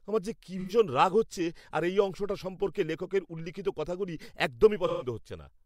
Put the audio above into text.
আমার যে কি ভীষণ রাগ হচ্ছে, আর এই অংশটা সম্পর্কে লেখকের উল্লিখিত কথাগুলি একদমই হচ্ছে না।